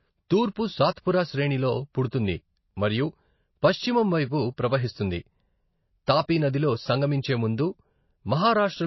తూర్పు సాత్పురా శ్రేణిలో పుడుతుంది మరియు పశ్చిమం వైపు ప్రవహిస్తుంది, తాపీ నదిలో సంగమించే ముందు మహారాష్ట్రలోని